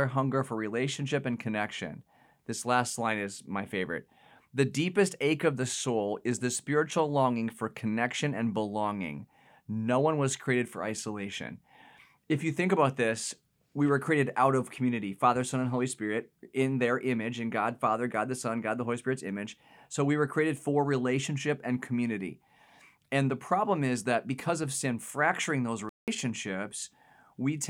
our hunger for relationship and connection. This last line is my favorite. The deepest ache of the soul is the spiritual longing for connection and belonging. No one was created for isolation. If you think about this, we were created out of community, Father, Son, and Holy Spirit, in their image, in God, Father, God the Son, God the Holy Spirit's image. So we were created for relationship and community. And the problem is that because of sin fracturing those relationships, we